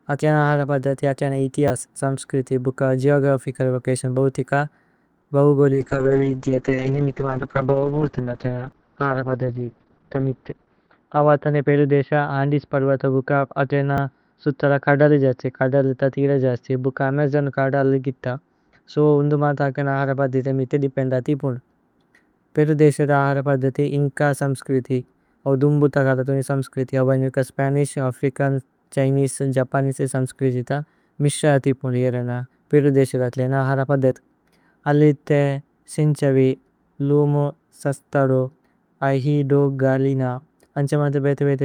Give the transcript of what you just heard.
Athena അഹര പദ്ദതി അഥേന ഇതിഅസ, സമ്സ്ക്രിതി, ബുക, ഗേഓഗ്രഫിചല് വോചതിഓന്, ബോതിക, ബൌഗോദിക, വേവിദ്യതേ, ഐന മിതുമന്ദ പ്രബവവുര്ഥന അഥേന അഹര പദ്ദതി തമിത്। ഹവ അഥേന പേരു ദേസ, അന്ദിസ് പര്വത ബുക, അഥേന സുതല കദല ജസ്തി, കദല തതില ജസ്തി, ബുക, അമജോന് കദല ഗിത, സോ ഉന്ദുമന്ത അഥേന അഹര പദ്ദതി തമിത് ദേപേന്ദതി പുന്। പേരു ദേസ ദ അഹര പദ്ദതി ഇന്ക സമ്സ്ക്രിതി, ഹവോ ദുമ്ബുത കദല തുലി സമ്സ്ക്രിതി, ഹവ ഇനുക സ്പനിശ്, അഫ്രിചന്, ഛിനേസേ, ജപനേസേ സമ്സ്ക്രിതി ത, മിശതി പുനിഏരന പേരു ദേസ ദ അഥേന അഹര പദ്ദതി। ഹലിതേ, സിന്ഛവി, ലുമോ, സസ്തദു, അഹിദോ, ഗലിന, ഉന്ദുമന്ത ബേതേ ബേതേ